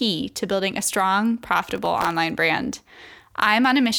key to building a strong, profitable online brand. I'm on a mission